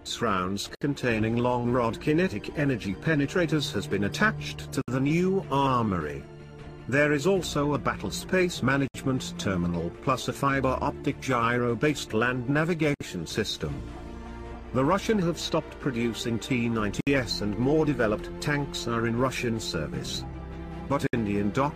rounds containing long rod kinetic energy penetrators has been attached to the new armory. There is also a battle space management terminal plus a fiber optic gyro-based land navigation system. The Russian have stopped producing T-90s and more developed tanks are in Russian service. But Indian